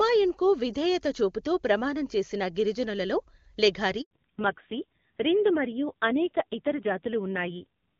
హుమాయున్కు విధేయత చూపుతూ ప్రమాణం చేసిన గిరిజనులలో లెఘారి, మగ్సి, రింద్ మరియు అనేక ఇతర జాతులు ఉన్నాయి.